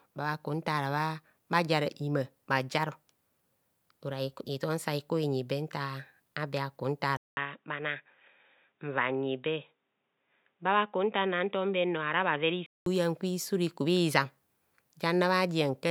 babhaku ntara bhaja imar bhajaro ora hitom sa hiku inyi be init abebhaku ntara bhaana nvanyibe babhaku ntana tom be no ara bba vera isu bhanyan kwa isu ikubhizam, janna bhaji ankana